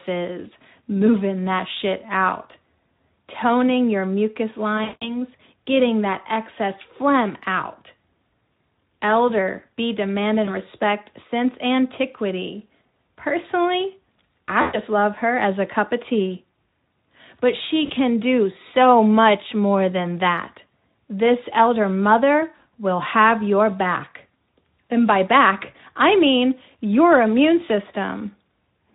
moving that shit out toning your mucus linings, getting that excess phlegm out. Elder be demanding respect since antiquity. Personally, I just love her as a cup of tea. But she can do so much more than that. This elder mother will have your back. And by back, I mean your immune system.